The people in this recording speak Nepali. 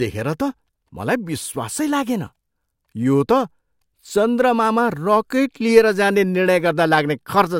देखेर त मलाई विश्वासै लागेन। यो त चन्द्रमामा रकेट लिएर जाने निर्णय गर्दा लाग्ने खर्च